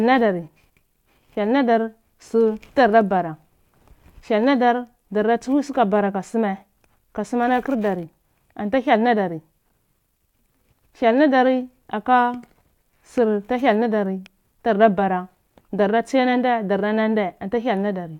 ladar dark a komi da komi dnrkaka srdar hyal na dar hyal nadir tdar da bara hyal nadir dar da tn ska dara same ka same na kur dari anta hyal nadari hyal nadari aka sr sta hyal nadari dar da tsiyanan dae anta hyal nadir.